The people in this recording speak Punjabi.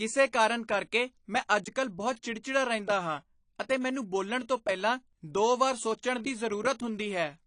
ਕਿਸੇ ਕਾਰਨ ਕਰਕੇ, ਮੈਂ ਅੱਜ ਕੱਲ੍ਹ ਬਹੁਤ ਚਿੜਚਿੜਾ ਰਹਿੰਦਾ ਹਾਂ ਅਤੇ ਮੈਨੂੰ ਬੋਲਣ ਤੋਂ ਪਹਿਲਾਂ ਦੋ ਵਾਰ ਸੋਚਣ ਦੀ ਜ਼ਰੂਰਤ ਹੁੰਦੀ ਹੈ